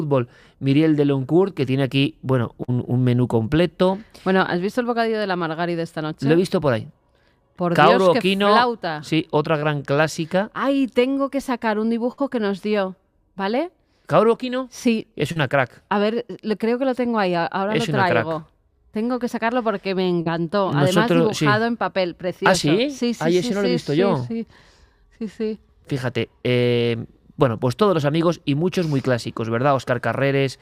Miriel de que tiene aquí, bueno, un, menú completo. Bueno, ¿has visto el bocadillo de la Margarita esta noche? Lo he visto por ahí. Por Kaoru Dios, flauta. Sí, otra gran clásica. Ay, tengo que sacar un dibujo que nos dio, ¿vale? ¿Cauro Kino? Sí. Es una crack. A ver, creo que lo tengo ahí, ahora lo traigo. Tengo que sacarlo porque me encantó. Además, dibujado en papel, ¿Ah, precioso. ¿Ah, sí? Sí, sí, Ay, sí, no lo he visto yo. Sí, sí, Fíjate, eh, bueno, pues todos los amigos y muchos muy clásicos, ¿verdad? Oscar Carreres,